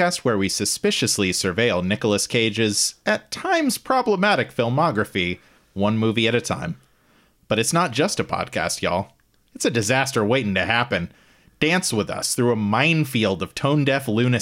where we suspiciously surveil Nicolas Cage's, at times problematic filmography, one movie at a time. But it's not just a podcast, y'all. It's a disaster waiting to happen. Dance with us through a minefield of tone deaf lunacy.